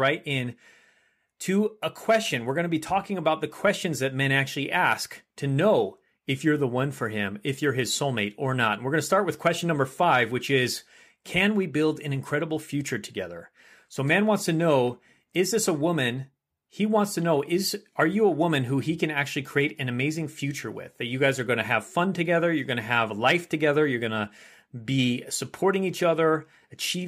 right in to a question. We're going to be talking about the questions that men actually ask to know if you're the one for him, if you're his soulmate or not. And we're going to start with question number five, which is Can we build an incredible future together? So, man wants to know Is this a woman? He wants to know is are you a woman who he can actually create an amazing future with? That you guys are going to have fun together, you're going to have life together, you're going to be supporting each other, achieving